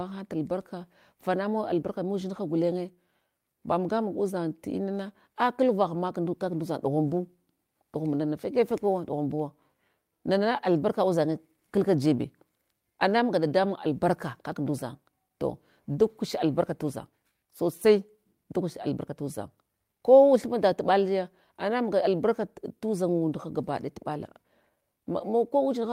dzavahan tal barka fana mawa albarka mudzinha gulenye, ba maga maga udzang tinana, a klughvagh mak ndutak nduzan ɗughunbu, ɗughum nana feke fekewa ɗughumbuwa, nana na albarka udzange kalka jebe, ana maga dadamun albarka kak nduzang, to dagush albarka tuzang sosai dagush albarka tuzang sosai dagush albarka tuzang ko thuma da wa tuɓaliya ana maga albarka tu dzan'ngun da gabadaya tuɓala, ma ma ko uzdinhaha